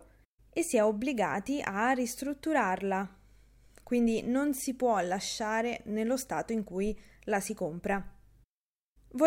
e si è obbligati a ristrutturarla. Quindi non si può lasciare nello stato in cui la si compra.